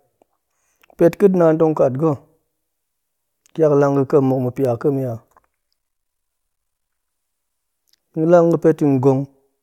pet ƙeet, naan tong ƙat ga̱, ƙiak lang ga̱ ƙem, muk ma̱pia ƙem i a, ga̱ lang ga̱ pet i ngong,